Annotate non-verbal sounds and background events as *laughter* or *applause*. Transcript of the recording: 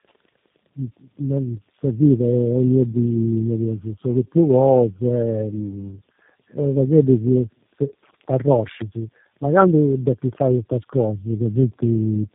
*hesitation* sa vida est 'onnia dì nareus sa propriu cosa *hesitation* e u' pagheddu *hesitation* t'arroscis. Ma candu depis fai custas cosas, ca funt